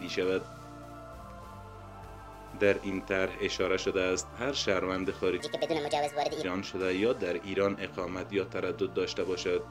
شود در این طرح اشاره شده است هر شهروند خارجی که بدون مجوز وارد ایران شده یا در ایران اقامت یا تردد داشته باشد